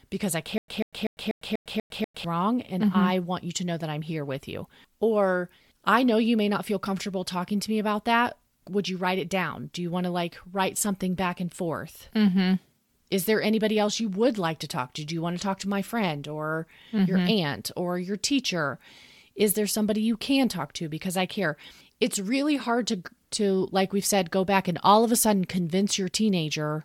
because I care wrong. And mm-hmm. I want you to know that I'm here with you. Or I know you may not feel comfortable talking to me about that. Would you write it down? Do you want to like write something back and forth? Mm-hmm. Is there anybody else you would like to talk to? Do you want to talk to my friend or mm-hmm. your aunt or your teacher? Is there somebody you can talk to because I care? It's really hard to to like we've said go back and all of a sudden convince your teenager